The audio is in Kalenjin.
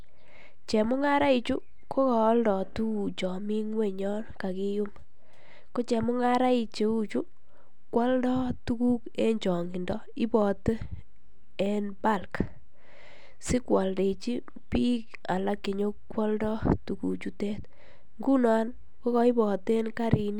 Chemungaraichu kokoaldo tugucho mi ngwenyo kagiyum. Ko chemungaraik cheu chu kwoldo tuguk en chongindo. Ibote eng bulk sikwaldechi biik alak che nyokwaldo tuguchutet. Ngunon ko kaiboten karininino